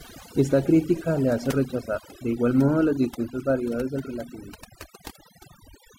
Esta crítica le hace rechazar, de igual modo las distintas variedades del relativismo.